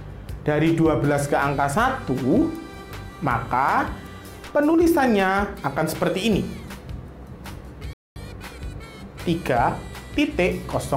dari 12 ke angka 1, maka penulisannya akan seperti ini. 3.05